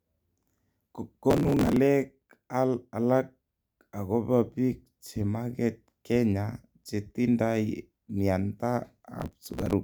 konu ngalek alk agoba biik che maget kenya che tindai myanta ab sugaruk